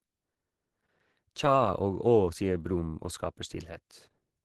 "Tja" og "Åh!", sier Brumm og skaper stillhet.